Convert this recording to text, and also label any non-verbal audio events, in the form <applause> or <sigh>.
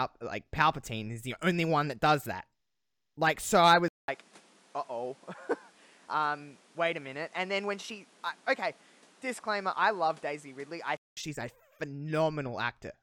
like Palpatine is the only one that does that. Like, so I was like, uh oh, <laughs> um, wait a minute. And then when she, I, okay, disclaimer I love Daisy Ridley. I think she's a phenomenal actor.